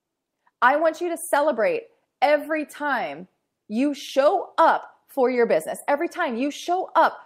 I want you to celebrate every time you show up for your business, every time you show up